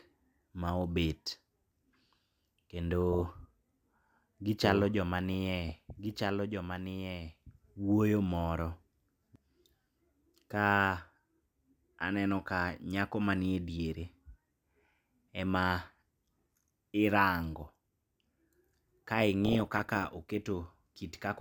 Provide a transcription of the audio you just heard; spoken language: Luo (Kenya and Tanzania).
maobet, kendo gichalo jomanie wuoyo moro. Ka aneno ka nyako manie diere ema irango. Kaing'iyo kaka oketo kit kaka